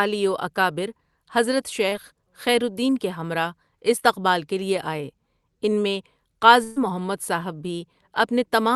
اہالی واکابر حضرت شیخ خیر الدین کے ہمراہ استقبال کے لیے آئے ان میں قاضی محمد صاحب بھی اپنے تمام